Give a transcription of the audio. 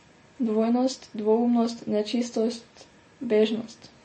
Dvojnost, dvoumnost, nečistost, bežnost.